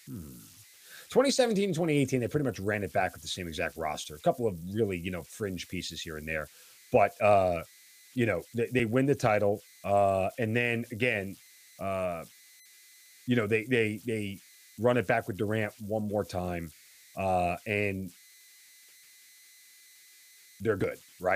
Hmm. 2017 and 2018, they pretty much ran it back with the same exact roster. A couple of really, you know, fringe pieces here and there. But, uh, you know, they, they win the title. Uh, and then again, uh, you know, they, they, they run it back with Durant one more time. Uh, and they're good, right?